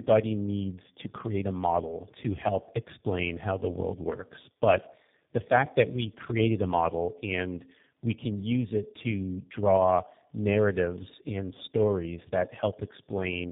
Everybody needs to create a model to help explain how the world works. But the fact that we created a model and we can use it to draw narratives and stories that help explain